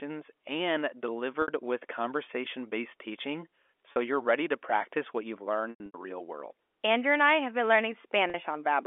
and delivered with conversation-based teaching so you're ready to practice what you've learned in the real world. Andrew and I have been learning Spanish on Babbel,